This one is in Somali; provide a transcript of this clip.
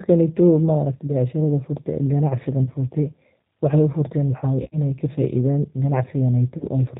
dadkaneytu maragtay becshara furtay gancsigana furtay waxay ufurten waxwaya inay kafaidan ganacsiga neytu ay